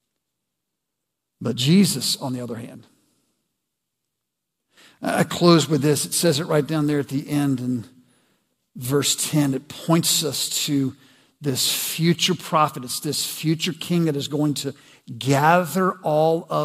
But Jesus, on the other hand, I close with this. It says it right down there at the end in verse 10. It points us to this future prophet, it's this future king that is going to gather all